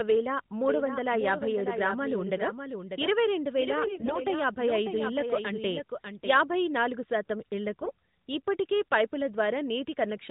వేల మూడు వందల యాభై ఏడు గ్రామాలు ఉండగా, ఇరవై రెండు వేల నూట యాభై ఐదు ఇళ్లకు అంటే, యాభై నాలుగు శాతం ఇళ్లకు ఇప్పటికే పైపుల ద్వారా నీటి కనెక్షన్లు